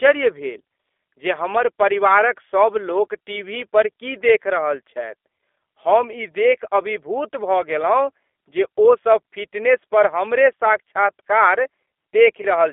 आश्चर्य भेल जे हमर परिवारक सभ लोक टीवी पर की देखि रहल छथि, हम ई देखि अभिभूत भऽ गेलहुँ जे ओ सब फिटनेस पर हमरे साक्षात्कार देखि रहल